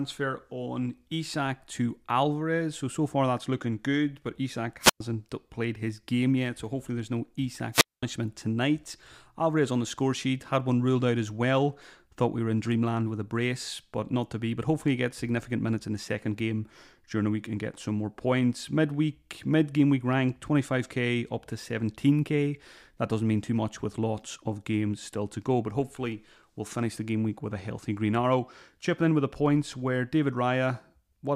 transfer on Isak to Alvarez. So, so far that's looking good, but Isak hasn't played his game yet. So, hopefully, there's no Isak punishment tonight. Alvarez on the score sheet had one ruled out as well. Thought we were in dreamland with a brace, but not to be. But hopefully, he gets significant minutes in the second game during the week and get some more points. Midweek, mid game week rank 25k up to 17k. That doesn't mean too much with lots of games still to go, but hopefully, will finish the game week with a healthy green arrow, chipping in with the points where David Raya, what